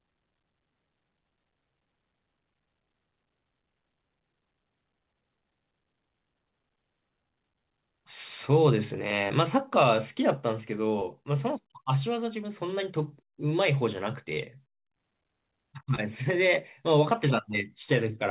そうですね。まあ、サッカー好きだったんですけど、まあ、そもそも足技自分そんなにと、うまい方じゃなくて、はい、それで、まあ、分かってたんで、ちっちゃい時か